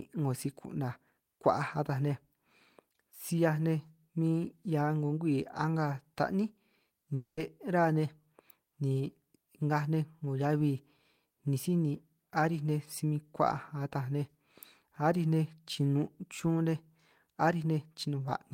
'ngo si ku'naj kua'aj ataj nej, si'hiaj nej min hia 'ngo ngwii a'nga ta'ní ni re' ruhua nej ni ngaj nej 'ngo heabi ni síj ni, aríj nej si minn ku'huaj ataj nej aríj nej chinun' chun nej, aríj nej chinin' ba'ninj